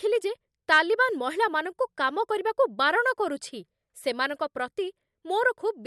ଦେଖିଲି ଯେ ତାଲିବାନ୍ ମହିଳାମାନଙ୍କୁ କାମ କରିବାକୁ ବାରଣ କରୁଛି, ସେମାନଙ୍କ ପ୍ରତି ମୋର ଖୁବ୍